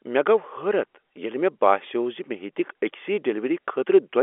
مےٚ گوٚو حٲرتھ ییٚلہ مےٚ باسیوو ز مےٚ ہیٚتکھ أکسٕے ڈیٚلؤری خٲطرٕ دۄیہ